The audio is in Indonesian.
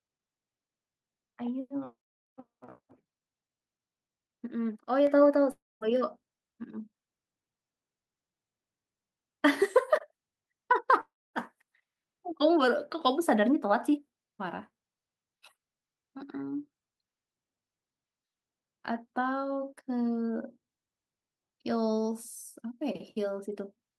Ayo. Mm-mm. Oh ya, tahu tahu Santoyo. Mm-mm. Kok Kamu baru, kok kamu sadarnya telat sih? Parah. Mm-mm. Atau ke Hills. Apa ya Hills itu?